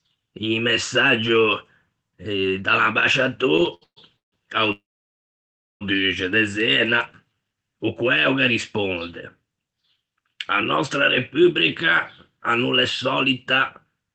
un messaggio da l'ambasciatô a-o Duxe de Zena, o quæ o ghe risponde: "A nòstra Repubrica a no l'é sòlita